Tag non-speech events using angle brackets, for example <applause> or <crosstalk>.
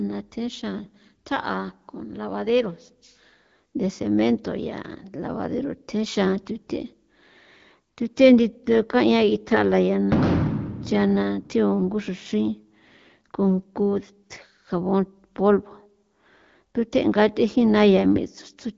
na then xan thja'a con lavaderos <noise> de cemento ya lavadero thexan thu the thu the nditu ka'ian gitja la ya na <noise> ya na thiu ngu xruxri ko nku jabón polvo thuthe ngathen jina ya me tsuthjua